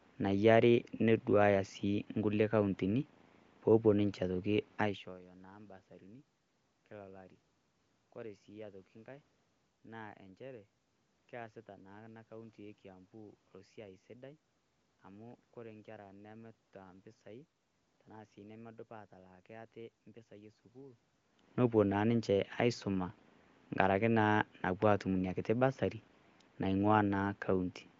nayiare neduaya sii inkulie kauntini, pee epuo naa ninche aishooyo inkulie basarini kila olari. Kore sii aitoki enkai, naa enchere easitaa naa ena kaunti e Kiambu esiai sidai ,amu ore inkera nemeata impisai tanaa sii inemeidim atalaaki ate impisai e sukuul, nepuo naa ninche aisuma enkaraki naa napuo atum Ina kiti basari naing'ua naa Kaunti.